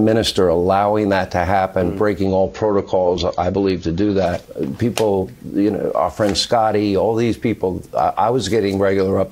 minister allowing that to happen, mm. breaking all protocols, I believe, to do that. People, you know, our friend Scotty, all these people, I, I was getting regular